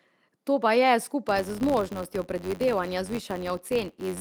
To pa je, skupaj z zmožnostjo predvidevanja zvišanja ocen,